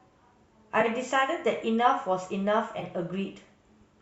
I decided that enough was enough and agreed